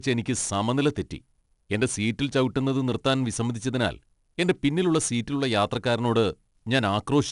എനിക്ക് സമനില തെറ്റി , എന്റെ സീറ്റിൽ ചവിട്ടുന്നത് നിർത്താൻ വിസമ്മതിച്ചതിനാൽ എന്റെ പിന്നിലുള്ള സീറ്റിലുള്ള യാത്രക്കാരനോട് ഞാൻ ആക്രോശിച്ചു